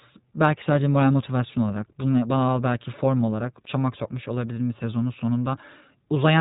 belki sadece moral motivasyon olarak bunu bana belki form olarak çamak sokmuş olabilir mi sezonun sonunda uzayan